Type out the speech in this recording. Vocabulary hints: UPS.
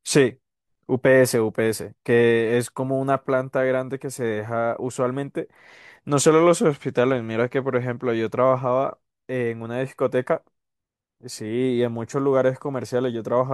Sí, UPS, UPS, que es como una planta grande que se deja usualmente, no solo los hospitales, mira que por ejemplo yo trabajaba en una discoteca, sí, y en muchos lugares comerciales, yo trabajaba